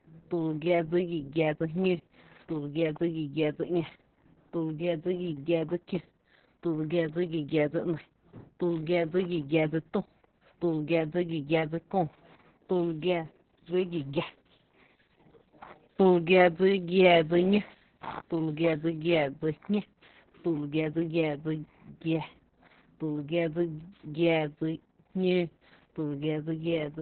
tü lu gia dsi giⱥ giⱥ dsi jñóó, tü lu gia dsi giⱥ giⱥ dsi ‘ña, tü lu gia dsi giⱥ giⱥ dsi kió, tü lu gia dsi giⱥ giⱥ dsi ‘ny, tü lu gia dsi giⱥ giⱥ dsi tü, tü lu gia dsi giⱥ giⱥ dsi köö, tü lu gia dsi giⱥ giⱥ, tü lu gia dsi giⱥⱥ dsi ñó, tü lu gia dsi giⱥⱥ dsi jñá, tü lu gia dsi giⱥⱥ dsi giⱥá tü lu gia dsi